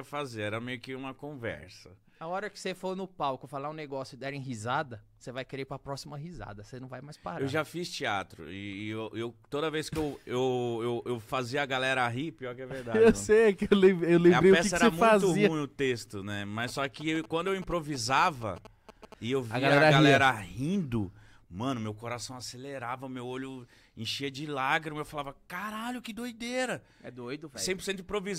fazer, era meio que uma conversa. A hora que você for no palco falar um negócio e derem risada, você vai querer ir pra próxima risada, você não vai mais parar. Eu já fiz teatro e eu, eu toda vez que eu, eu, eu, eu, fazia a galera rir, pior que é verdade. Eu não. sei, é que eu lembrei, eu lembrei a peça o que, que era muito fazia. ruim o texto, né? Mas só que eu, quando eu improvisava e eu via a galera, a galera rindo Mano, meu coração acelerava, meu olho enchia de lágrima. Eu falava, caralho, que doideira. É doido, velho. 100%